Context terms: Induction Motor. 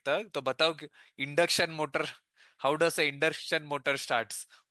तक तो बताओ कि induction motor how does induction motor starts